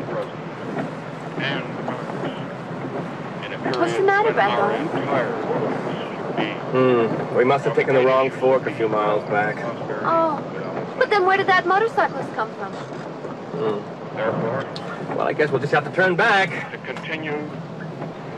the President and the Congress. What's the matter, Bethany? Hmm, we must have taken the wrong fork a few miles back. Oh, but then where did that motorcyclist come from? Therefore, well, I guess we'll just have to turn back. To continue to